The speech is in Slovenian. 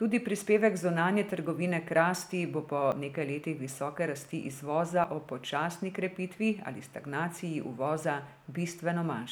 Tudi prispevek zunanje trgovine k rasti bo po nekaj letih visoke rasti izvoza ob počasni krepitvi ali stagnaciji uvoza bistveno manjši.